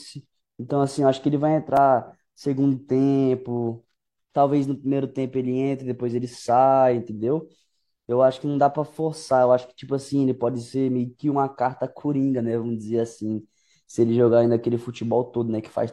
Então, assim, eu acho que ele vai entrar segundo tempo, talvez no primeiro tempo ele entre, depois ele sai, entendeu? Eu acho que não dá para forçar, eu acho que, tipo assim, ele pode ser meio que uma carta coringa, né, vamos dizer assim, se ele jogar ainda aquele futebol todo, né, que faz